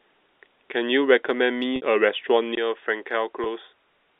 Can YOU recommend Me A Restaurant near Frankel Close